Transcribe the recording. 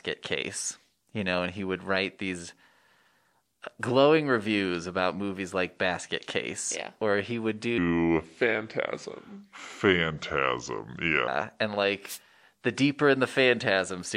Case, you know, and he would write these glowing reviews about movies like Basket Case. Yeah. Or he would do Phantasm. Phantasm, yeah. And like the deeper in the Phantasm